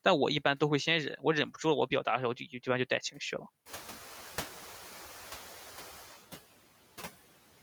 但我一般都会先忍，我忍不住了，我表达的时候就就一般就带情绪了。